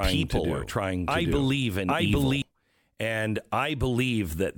people are trying to do. I believe in evil, and I believe that